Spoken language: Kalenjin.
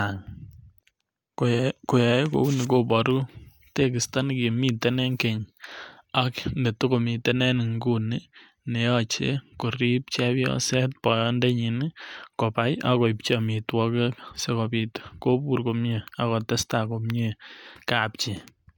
koyoe kouni koboru tekisto nekimii en keny an ne tokomii en ngunii neyoche korib chebyoset boyondenyin kobai ak koibchi omitwokik sikopit kobur komie ak kotestaa komie kapchi